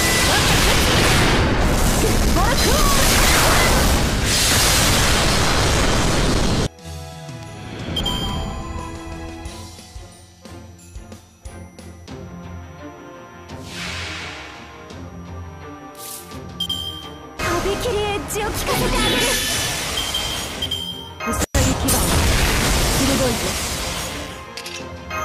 切りエッジを効かせてあげる薄い牙は鋭いぞ